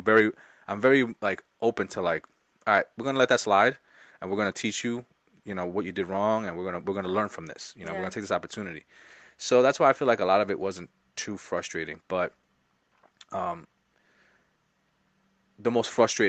very i'm very like open to like all right we're gonna let that slide and we're gonna teach you you know what you did wrong and we're gonna we're gonna learn from this you know yeah. we're gonna take this opportunity so that's why i feel like a lot of it wasn't too frustrating but um the most frustrating